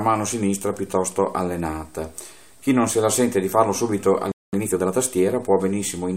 mano sinistra piuttosto allenata. Chi non se la sente di farlo subito all'inizio della tastiera può benissimo